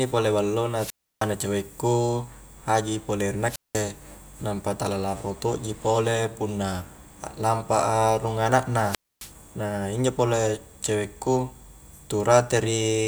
pole ballo na cewekku haji ipole ri nampa tala larro tokji pole punna aklampa a rung anak na injo pole cewekku, tu rate ri